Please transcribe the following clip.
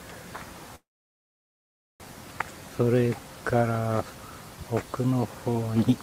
それから奥の方に